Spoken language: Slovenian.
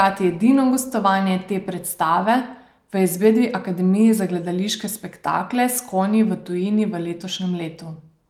hkrati edino gostovanje te predstave v izvedbi Akademije za gledališke spektakle s konji v tujini v letošnjem letu.